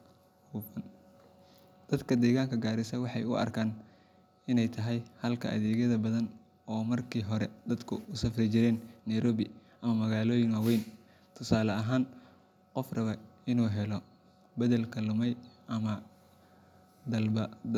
hufan. Dadka deegaanka Garissa waxay u arkaan inay tahay xalka adeegyo badan oo markii hore dadku u safri jireen Nairobi ama magaalooyin waaweyn. Tusaale ahaan, qof raba inuu helo beddelka lumay ama uu